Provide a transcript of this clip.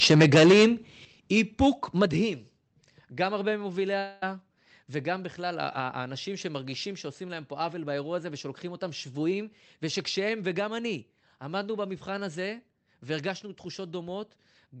שמגלים איפוק מדהים. גם הרבה ממובילי הדעה, וגם בכלל האנשים שמרגישים שעושים להם פה עוול באירוע הזה ושלוקחים אותם שבויים, ושכשהם וגם אני עמדנו במבחן הזה, והרגשנו תחושות דומות,